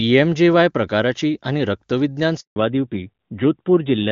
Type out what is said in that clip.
PMJAY प्रकाराचीं आनी रक्तविज्ञान सेवा दिवपी, जोधपूर